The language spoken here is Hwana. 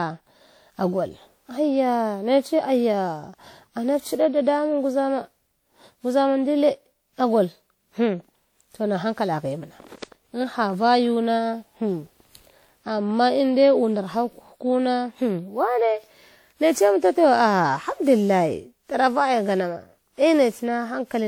agol aya meche aya anaf chida dadamang guʒama guʒama ndile agwal hang kana hankalaghe mna eh ha vayuna hm amma ende undarha k’kuna hiwa wane neche mtato ah hamdallai dara vaya ngama ma eh nechna hankalin